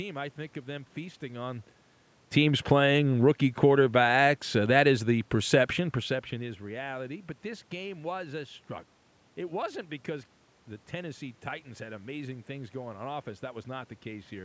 team, I think of them feasting on teams playing rookie quarterbacks. Uh, that is the perception. Perception is reality. But this game was a struggle. It wasn't because the Tennessee Titans had amazing things going on offense. That was not the case here.